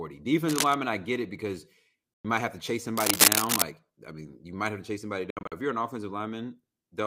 40. Defensive lineman, I get it because might have to chase somebody down. Like, I mean, you might have to chase somebody down, but if you're an offensive lineman,